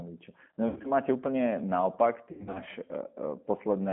No vy to máte úplne naopak, ty máš uh, posledné